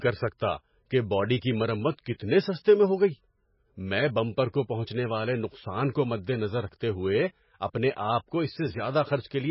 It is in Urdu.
کر سکتا کہ باڈی کی مرمت کتنے سستے میں ہو گئی! میں بمپر کو پہنچنے والے نقصان کو مدنظر رکھتے ہوئے اپنے آپ کو اس سے زیادہ خرچ کے لیے